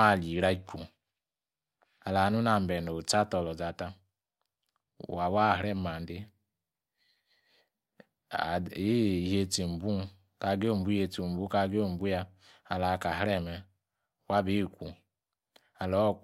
wa ali yiri ichu alwa- nuni ambel otsi- atar olorzata. waba areh’mande wa ww iyetsi ibun ka geyi obunga awa reme, wabiku, ala'kume